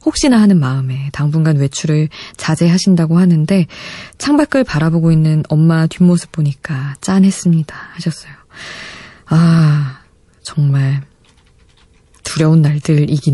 혹시나 하는 마음에 당분간 외출을 자제하신다고 하는데 창밖을 바라보고 있는 엄마 뒷모습 보니까 짠했습니다 하셨어요. 아, 정말 두려운 날들이기는